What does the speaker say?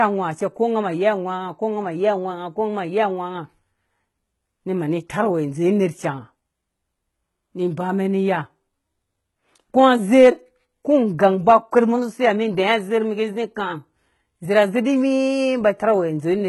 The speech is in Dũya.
awa hacɛ ko ngamɔ ayei awã nga ko ungamɔ ayɛi awɛnga ko ngamɔ ayei awanya nu tarh uwɛ dzowe nerh banga ni bamɛn ni iya kũ azei ku ugang ba kwei mɔ hu siha mɛn ɛɛ azerh mi ki zĩ kaã zerh azerh timi ba tarh uwɛ dzowe